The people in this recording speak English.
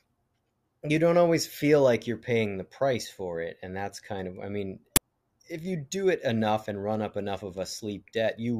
you don't always feel like you're paying the price for it. And that's kind of, I mean, if you do it enough and run up enough of a sleep debt, you